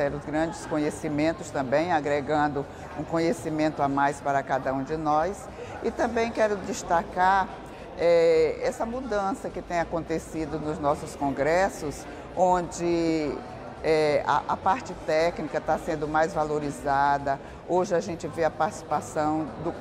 grandes conhecimentos também, agregando um conhecimento a mais para cada um de nós. E também quero destacar é, essa mudança que tem acontecido nos nossos congressos, onde é, a, a, parte técnica está sendo mais valorizada. Hoje a gente vê a participação do